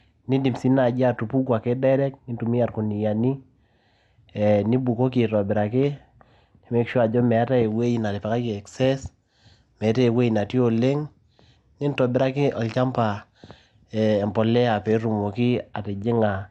nindim sii naaji atubuku ake direct, nintumia ilkuniani nibukoki aitobiraki nimake sure ajo meeta eweji natipikaki excess, meetae eweji natii oleng' nintobiraki olchamba mpolea apik pee tumoki atijinga